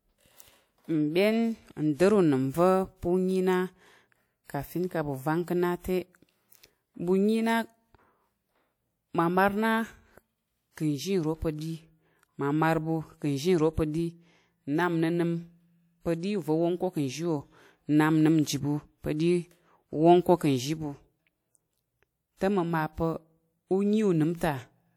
Nbyen ndər unəm va̱ pa̱ u nyi na kafin ka̱ ɓu váng ka̱ na te ɓu nyi na. ma mar na ka̱ nzhi ro ka̱ ɗi ma mar ɓu ko zhi nro pa̱ ɗi nnap nnənəm pa̱ ɗi uza̱ wong kà̱ ka̱ zhi wo, nnap nnəm nji ɓu pa̱ ɗi uwong ko ka̱ nzhi ɓu. Te mməma pa̱ u nyi unəm ta